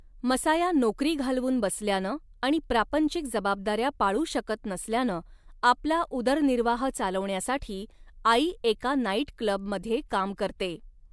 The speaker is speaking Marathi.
मसाया नोकरी घालवून बसल्यानं आणि प्रापंचिक जबाबदाऱ्या पाळू शकत नसल्यानं आपला उदरनिर्वाह चालवण्यासाठी आई एका नाईट क्लबमध्ये काम करते.